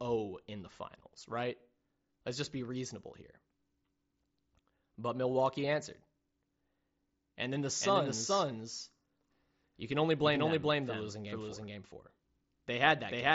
0 in the finals, right? Let's just be reasonable here but Milwaukee answered. And then the Suns, you can only blame them for losing game four. They had that game,